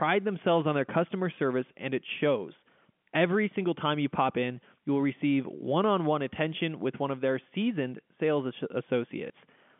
pride themselves on their customer service and it shows. Every single time you pop in, you will receive one on one attention with one of their seasoned sales associates.